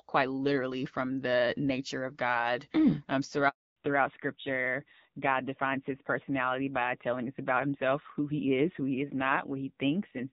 quite literally from the nature of God. Mm. Um, throughout throughout Scripture, God defines His personality by telling us about Himself, who He is, who He is not, what He thinks and